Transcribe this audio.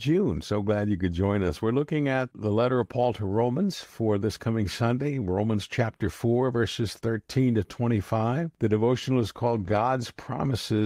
June. So glad you could join us. We're looking at the letter of Paul to Romans for this coming Sunday, Romans chapter 4, verses 13 to 25. The devotional is called God's Promises